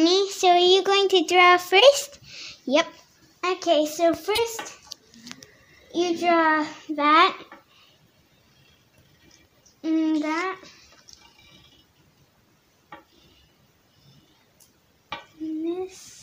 Mommy, so are you going to draw first? Yep. Okay, so first you draw that and that. this.